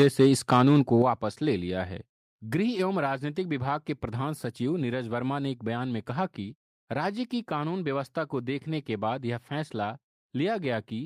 से इस कानून को वापस ले लिया है गृह एवं राजनीतिक विभाग के प्रधान सचिव नीरज वर्मा ने एक बयान में कहा कि राज्य की कानून व्यवस्था को देखने के बाद यह फैसला लिया गया कि